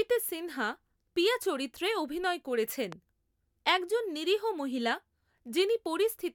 সিনহা পিয়া চরিত্রে অভিনয় করেছেন, একজন নিরীহ মহিলা যিনি পরিস্থিতির